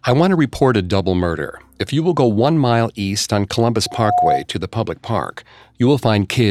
"I want to report a double murder. If you will go 1 mile east on Columbus Parkway to the public park, you will find kids